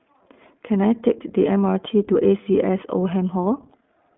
Can I Take The M R T to A C S Oldham Hall